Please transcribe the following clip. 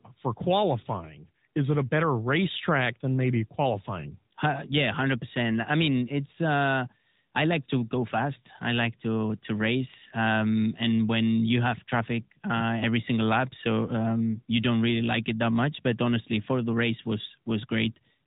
for qualifying. Is it a better racetrack than maybe qualifying? yeah, hundred percent. I mean, it's uh, I like to go fast. I like to to race, um, and when you have traffic uh, every single lap, so um, you don't really like it that much. But honestly, for the race was was great.